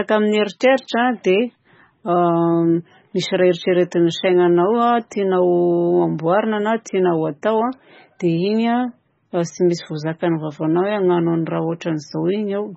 amin'ny eritreritra dia misy raha eritreretin'ny saignanao tianao amboarina na tianao hatao a, dia igny a tsy maintsy voazakan'ny vavanao hoe hagnano an'i raha ôtran'izao igny aho.